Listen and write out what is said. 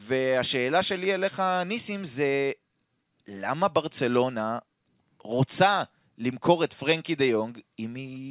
והשאלה שלי אליך, ניסים, זה למה ברצלונה רוצה למכור את פרנקי דה יונג אם היא,